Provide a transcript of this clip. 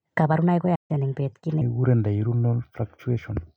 Kabarunaik ko yachen en bet , kit negikuren diurnal fluctuation